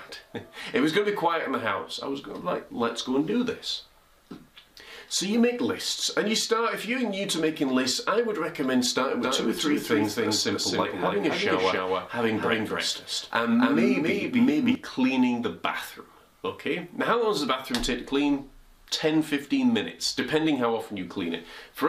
it was going to be quiet in the house. I was going to like, let's go and do this. So you make lists and you start, if you're new to making lists, I would recommend starting with two or three things that are simple like having a shower, having breakfast, and maybe, maybe cleaning the bathroom. Okay, now how long does the bathroom take to clean? 10 15 minutes depending how often you clean it for